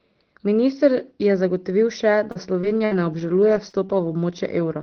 Minister je zagotovil še, da Slovenija ne obžaluje vstopa v območje evra.